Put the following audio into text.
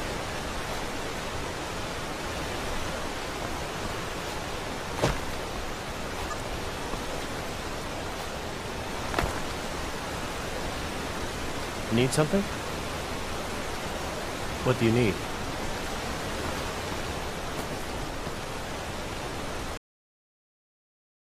Need something? What do you need?